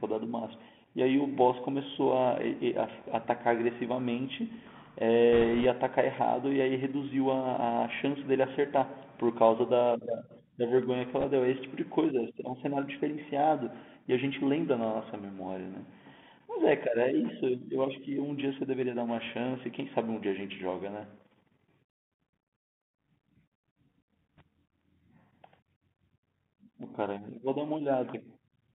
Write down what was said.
é o dado máximo. E aí o boss começou a, e- e- a f- atacar agressivamente é, e atacar errado, e aí reduziu a, a chance dele acertar por causa da, da, da vergonha que ela deu. É esse tipo de coisa, é um cenário diferenciado e a gente lembra na nossa memória, né? Mas é, cara, é isso. Eu acho que um dia você deveria dar uma chance. Quem sabe um dia a gente joga, né? Ô, Cara, eu vou dar uma olhada.